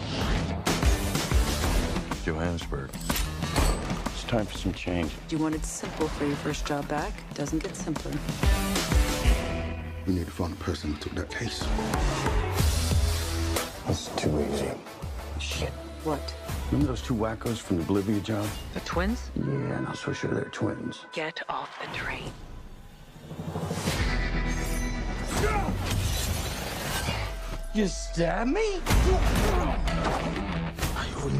Johannesburg. It's time for some change. Do You want it simple for your first job back. Doesn't get simpler. We need to find the person who took that case. That's too easy. Shit. What? Remember those two wackos from the Bolivia job? The twins? Yeah, not so sure they're twins. Get off the train. You stab me? I would